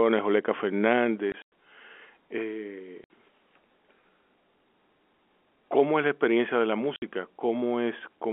Oleca Fernández. Eh, ¿Cómo es la experiencia de la música? ¿Cómo, es,